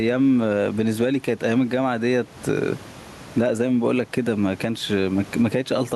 ايام آه، بالنسبة لي كانت ايام الجامعة ديت لا زي ما بقول لك كده ما كانش ما ما كانتش الطف